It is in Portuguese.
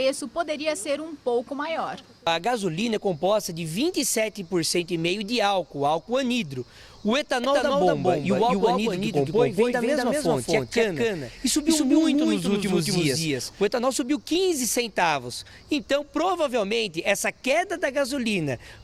preço poderia ser um pouco maior. A gasolina é composta de 27% e meio de álcool, álcool anidro. O etanol da bomba e o álcool anidro que compõe vem da mesma fonte, a é cana, e subiu muito nos últimos dias. O etanol subiu 15 centavos. Então, provavelmente, essa queda da gasolina